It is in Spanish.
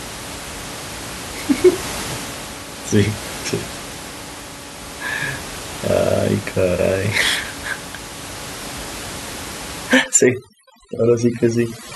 Sí, sí. Ay, caray. Sí, ahora sí que sí,